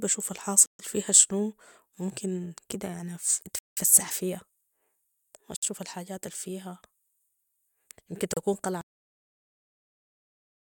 وبشوف الحاصل فيها شنو وممكن كده يعني اتفسح فيا واشوف الحاجات الفيها ، إمكن تكون قلعه